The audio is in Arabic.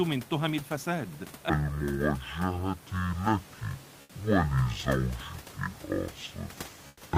من تهم الفساد الموجهه لك ولزوجك اصف